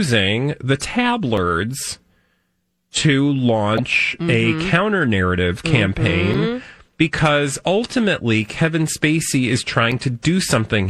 using the tabloids to launch mm-hmm. a counter narrative mm-hmm. campaign mm-hmm. because ultimately Kevin Spacey is trying to do something